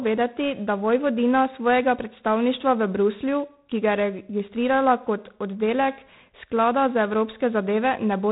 vedeti, da Vojvodina svojega predstavništva v Bruslju, ki ga je registrirala kot oddelek sklada za evropske zadeve, ne bo